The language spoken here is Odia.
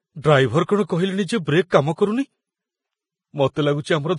ଡ୍ରାଇଭର କ'ଣ କହିଲେଣି ଯେ ବ୍ରେକ୍ କାମ କରୁନି । ମତେ ଲାଗୁଚି ଆମର